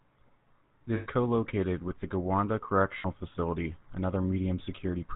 It is co-located with the Gowanda Correctional Facility, another medium security